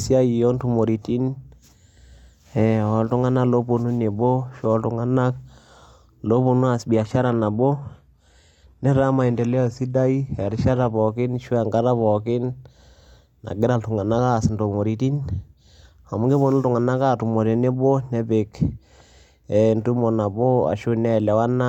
esiai oo ntumoritin, ooltunganak oopuonu nebo, looltunganak ooopuonu aas biashaa nabo, netaa maendeleo sidai erishata pookin, nagira ltunganak aas intumoritin, amu kepuonu iltunganak aatoni tenebo. nepik entumo nabo, neelewana,